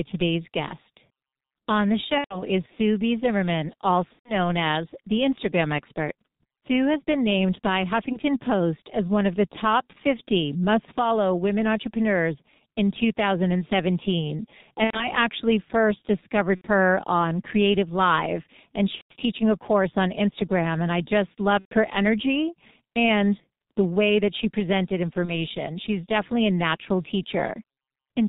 today's guest. On the show is Sue B. Zimmerman, also known as the Instagram expert. Sue has been named by Huffington Post as one of the top 50 must follow women entrepreneurs in 2017. And actually first discovered her on Creative Live, and she teaching a course on Instagram. And I just loved her energy and the way that she presented information. She's definitely a natural teacher. In